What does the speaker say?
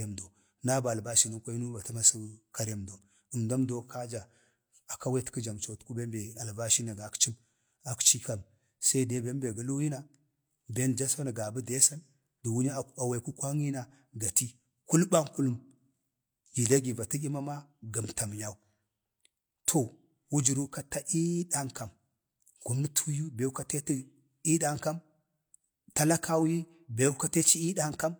karəmdo, na ban albashinnəm kwaya nəmbatə na masə karəmdom, əmdam doo kaja akawetkəjamcotu bən be albashin agakcəm akci kam se dee bem be ga luyuna bən japa na ga bə dəsan də wunyak awwkwukwa ni na gati, kulə bə kuləm, gi dai gi va tədya mama gəmtam yau, to wujəru katə iidankam gomnatuu yi beu kateetu ii dankam, talakau yi beu kateci ii dankam,